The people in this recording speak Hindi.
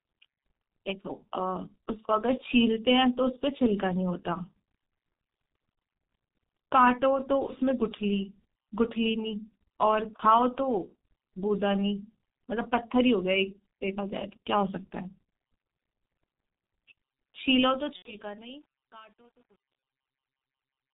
देखो आ, उसको अगर छीलते हैं तो उसपे छिलका नहीं होता काटो तो उसमें गुठली गुठली नहीं और खाओ तो गूदा नहीं मतलब पत्थर ही हो गया एक देखा जाए तो क्या हो सकता है छीलो तो छिलका नहीं काटो तो गुठली नहीं खाओ